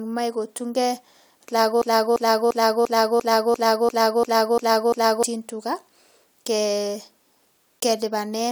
imoche kotun ge lagok mogotin tuga ke lipanen